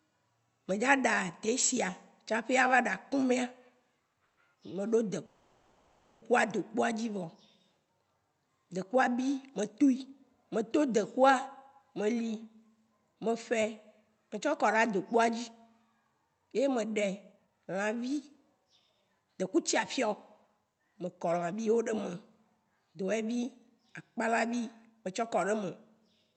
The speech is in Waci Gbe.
Medza ɖa desia tsapii ava ɖa kumɛa. Meɖo dekua dokpoa dzi vɔ. Dekua bi, metui, meto dekua, meli, mefɛ, metsɔ kɔɖe adokpoa dzi. Ye meɖɛ, lãvi; dekutsia fiɔ. Mekɔ lãviwo ɖeme. Doɛvi, akpalavi me tsɔ kɔɖeme.